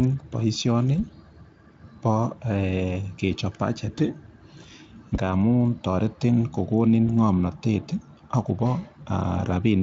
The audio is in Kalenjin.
boishoni bo kechop budget ngamun toretin, konin ng'omnotet inai akobo